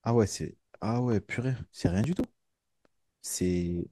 Ah ouais, c'est, ah ouais, purée, c'est rien du tout. C'est,